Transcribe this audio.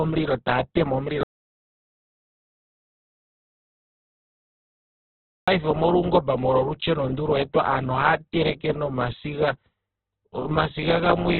omulilo, payife omolwa uungomba molwa olutsheno ndu lweetwa, aantu ohaya teleke nomasiga, omasiga gamwe